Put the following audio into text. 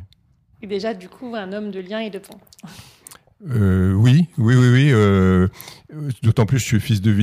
Et déjà, du coup, un homme de lien et de pont. Euh, oui, oui, oui, oui. Euh, d'autant plus, je suis fils de